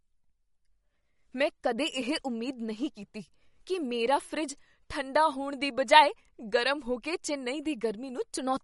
ਮੈਂ ਕਦੇ ਇਹ ਉਮੀਦ ਨਹੀਂ ਕੀਤੀ ਕੀ ਮੇਰਾ ਫਰਿੱਜ ਠੰਢਾ ਹੋਣ ਦੀ ਬਜਾਏ ਗਰਮ ਹੋ ਕੇ ਚੇਨੱਈ ਦੀ ਗਰਮੀ ਨੂੰ ਚੁਣੌਤੀ